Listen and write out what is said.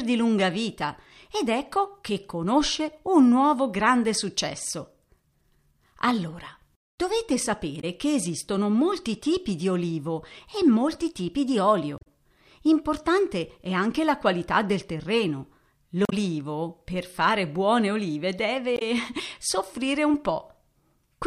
di lunga vita ed ecco che conosce un nuovo grande successo. Allora, dovete sapere che esistono molti tipi di olivo e molti tipi di olio. Importante è anche la qualità del terreno. L'olivo, per fare buone olive, deve soffrire un po'.